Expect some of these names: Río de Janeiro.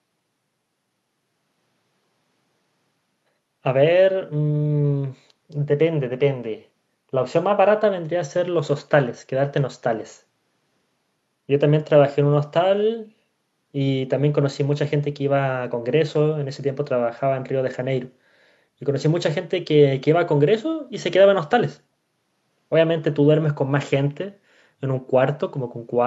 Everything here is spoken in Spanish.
A ver, mm, depende, depende. La opción más barata vendría a ser los hostales, quedarte en hostales. Yo también trabajé en un hostal y también conocí mucha gente que iba a congresos. En ese tiempo trabajaba en Río de Janeiro. Y conocí mucha gente que, que iba a congresos y se quedaba en hostales. Obviamente tú duermes con más gente en un cuarto, como con